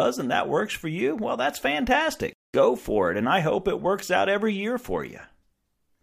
and that works for you, well, that's fantastic. Go for it, and I hope it works out every year for you.